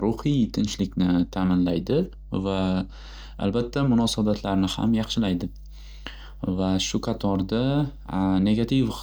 ruhiy tinchlikni ta'minlaydi va albatta munosabatlarni ham yaxshilaydi va shu qatorda negativ